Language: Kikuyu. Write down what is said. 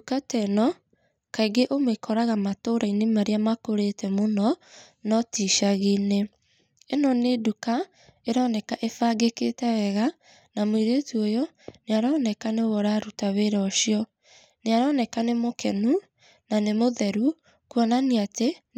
nduka ta ĩno kaingĩ ũmĩkoraga matũra-inĩ maría makũrĩte mũno no ti icagi-inĩ. ĩno nĩ nduka ĩroneka ĩbangĩkĩte wega, na mũirĩtu ũyũ nĩaroneka nĩwe ũraruta wĩra ũcio, nĩaroneka nĩ mũkenu na nĩ mũtheru kuonania atĩ